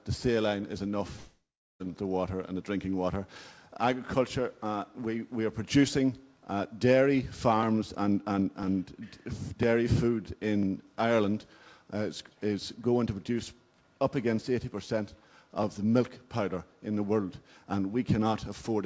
The saline is enough ruin the water and the drinking water. Agriculture, uh, we, we are producing uh, dairy farms and, and, and dairy food in Ireland uh, is, is going to produce up against 80% of the milk powder in the world, and we cannot afford